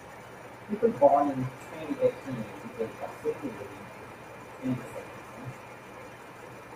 People born in twenty-eighteen will possibly live into the twenty-second century.